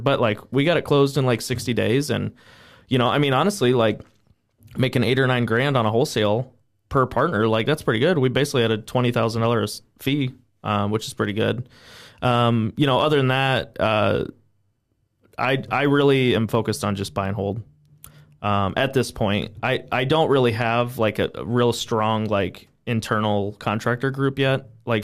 But like we got it closed in like sixty days, and you know, I mean, honestly, like making eight or nine grand on a wholesale per partner, like that's pretty good. We basically had a twenty thousand dollars fee, um, which is pretty good. Um, you know, other than that, uh, I I really am focused on just buy and hold. Um, at this point, I I don't really have like a, a, real strong like internal contractor group yet. Like